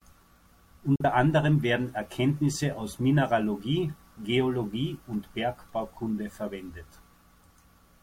Unter anderem werden Erkenntnisse aus Mineralogie, Geologie und Bergbaukunde verwendet.